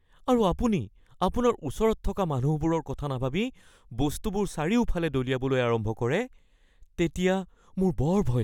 আৰু আপুনি আপোনাৰ ওচৰত থকা মানুহৰবোৰৰ কথা নাভাবি বস্তুবোৰ চাৰিওফালে দলিয়াবলৈ আৰম্ভ কৰে তেতিয়া মোৰ বৰ ভয়